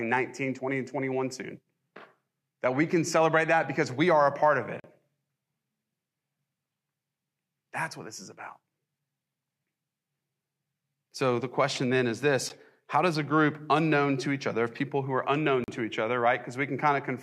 19, 20, and 21 soon. That we can celebrate that because we are a part of it. That's what this is about. So the question then is this How does a group unknown to each other, of people who are unknown to each other, right? Because we can kind of